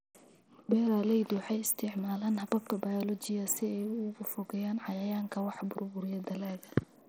Beeraleydu waxay isticmaalaan hababka bayoolojiga si ay uga fogeeyaan cayayaanka wax burburiya dalagga.